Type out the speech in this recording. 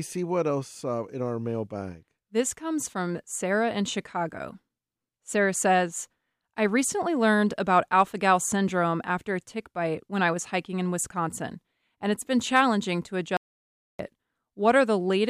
what else uh, in our mailbag? This comes from Sarah in Chicago. Sarah says, I recently learned about alpha gal syndrome after a tick bite when I was hiking in Wisconsin, and it's been challenging to adjust diet. What are the latest